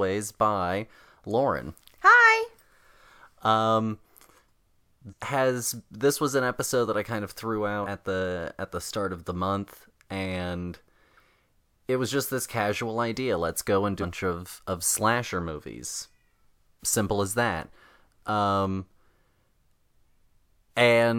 always by Lauren. Hi. Um, has this was an episode that I kind of threw out at the at the start of the month, and it was just this casual idea. Let's go and bunch of of slasher movies. Simple as that. Um, and